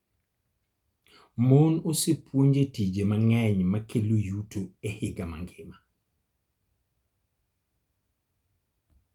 Mon osepuonj e tije mang'eny ma kelo yuto e higa mangima.